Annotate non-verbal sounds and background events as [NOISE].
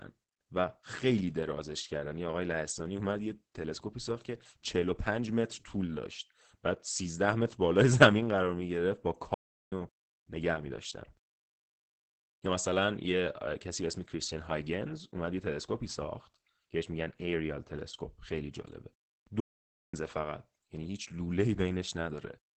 و خیلی درازش کردن یا آقای لهستانی اومد یه تلسکوپی ساخت که 45 متر طول داشت بعد 13 متر بالای [LAUGHS] زمین قرار می گرفت با کابلین و نگه می داشتن یا مثلا یه کسی به اسم کریستین هایگنز اومد یه تلسکوپی ساخت که میگن ایریال تلسکوپ خیلی جالبه دو فقط یعنی هیچ لوله بینش نداره